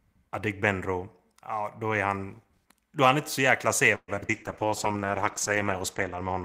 Adegbenro ja, då är han... Då är han inte så jäkla sevärd att titta på som när Haxa är med och spelar med honom.